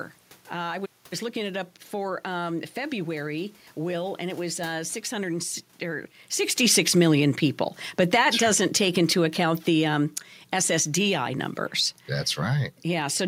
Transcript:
Uh, I was looking it up for um, February, Will, and it was uh, 600 or 66 million people. But that doesn't take into account the um, SSDI numbers. That's right. Yeah. So